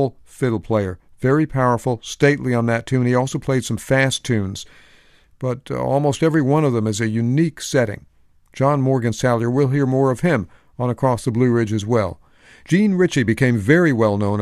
fiddle player. Very powerful, stately on that tune. He also played some fast tunes, but uh, almost every one of them is a unique setting. John Morgan Salyer. We'll hear more of him on Across the Blue Ridge as well. Jean Ritchie became very well known